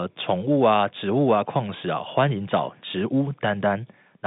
宠物啊、植物啊、矿石啊，欢迎找植物丹丹。然